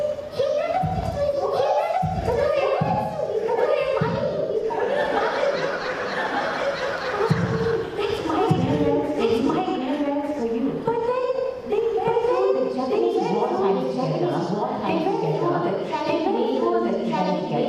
sick. He his words. I'm you, he's always I was thinking, that's my for you. But then, they went through the Japanese war times together. They went the tragic May